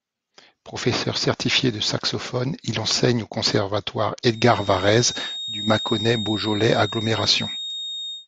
Professeur certifié de Saxophone, il enseigne au conservatoire Edgard Varèse, du Mâconnais Beaujolais Agglomération.